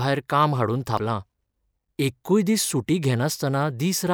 काम हाडून थापलां, एक्कूय दीस सुटी घेनास्तना दीस